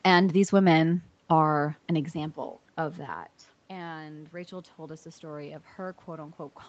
And these women are an example of that. And Rachel told us the story of her quote unquote